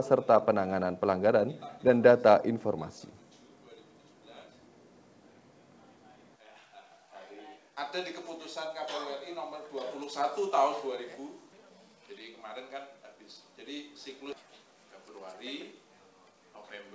serta penanganan pelanggaran, dan data informasi. ada di keputusan RI nomor 21 tahun 2000 jadi kemarin kan habis jadi siklus Februari November